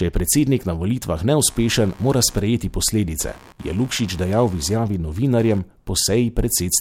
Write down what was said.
Če je predsednik na volitvah neuspešen, mora sprejeti posledice, je Lukšič dejal v izjavi novinarjem po seji predsedstva